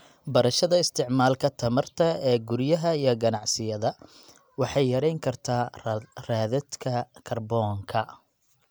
Barashada isticmaalka tamarta ee guryaha iyo ganacsiyada waxay yarayn kartaa raadadka kaarboonka.